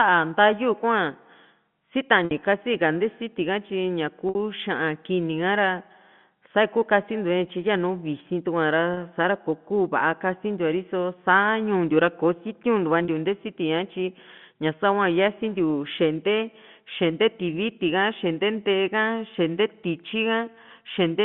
natayu kua sitani kasi ka ntesiti ha tyi ñaku xa´an kini a´ra sai´ku kasintua tyi yanu visitua´ra sa´ra kò´o kuu va´a kasintiua riso sa ñuu ntiu ra kò´o sitiundua ntee siti ha tyi ña sa hua yasintiu xente xente tiviti ka xente nte´e ka xente tityi ka xente